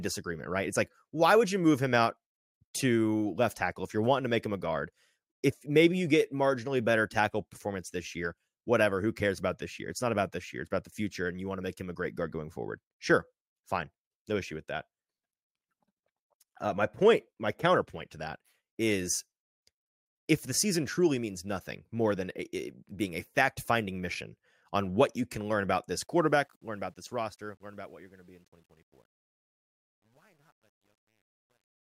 disagreement, right? It's like why would you move him out to left tackle if you're wanting to make him a guard? If maybe you get marginally better tackle performance this year, whatever, who cares about this year? It's not about this year, it's about the future and you want to make him a great guard going forward. Sure. Fine. No issue with that. Uh, my point, my counterpoint to that is if the season truly means nothing more than a, being a fact finding mission on what you can learn about this quarterback, learn about this roster, learn about what you're going to be in 2024, why not let the young man play